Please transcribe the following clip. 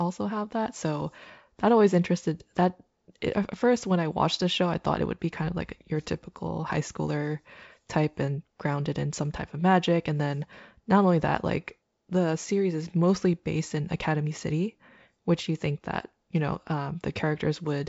also have that. So that always interested that. At first, when I watched the show, I thought it would be kind of like your typical high schooler type and grounded in some type of magic. And then not only that, like the series is mostly based in Academy City, which you think that, you know, um, the characters would